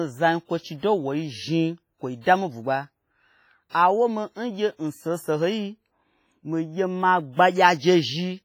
omizanyikwochi do woi zhni kwoi dami bwugba awomi ngye n. soho sohoi migye magbagyi'aje zhi